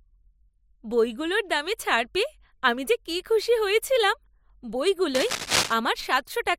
বইগুলোর দামে ছাড় পেয়ে আমি যে কি খুশি হয়েছিলাম! বইগুলোয় আমার সাতশো টাকা